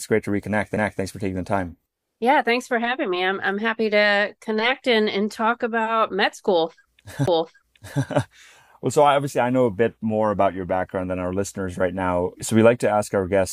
great to reconnect. Thanks for taking the time. Yeah, thanks for having me. I'm I'm happy to connect and and talk about med school. well, so obviously I know a bit more about your background than our listeners right now. So we like to ask our guests